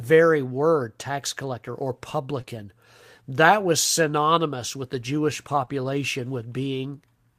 very word, tax collector or publican, that was synonymous with the Jewish population with being